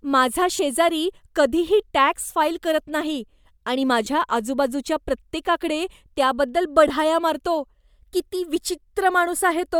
माझा शेजारी कधीही टॅक्स फाईल करत नाही आणि माझ्या आजूबाजूच्या प्रत्येकाकडे त्याबद्दल बढाया मारतो. किती विचित्र माणूस आहे